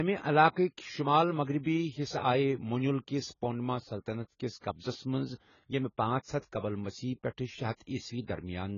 اَمہِ علاقٕکۍ شُمال مغرِبی حِصہٕ آیہٕ مونیوٗل كِس مونٛپا سلطَنت کِس قبضس منٛز، ییمہِ پانژھ ہتھَ قبل مسیح پٮ۪ٹھٕہ شے ہتھَ عیٖسوی درمِیان